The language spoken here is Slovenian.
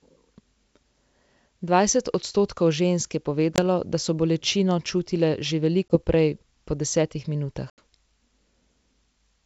Dvajset odstotkov žensk je povedalo, da so bolečino čutile že veliko prej, po desetih minutah.